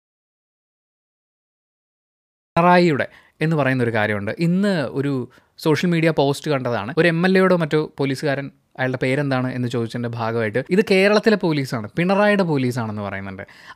അതുപോലെ പിണറായിയുടെ എന്ന് പറയുന്ന ഒരു കാര്യമുണ്ട് ഇന്ന് ഒരു സോഷ്യൽ മീഡിയ പോസ്റ്റ് കണ്ടതാണ് ഒരു എം എൽ എയോടോ മറ്റോ പോലീസുകാരൻ അയാളുടെ പേരെന്താണ് എന്ന് ചോദിച്ചതിൻ്റെ ഭാഗമായിട്ട് ഇത് കേരളത്തിലെ പോലീസാണ് പിണറായിയുടെ പോലീസാണെന്ന് പറയുന്നുണ്ട്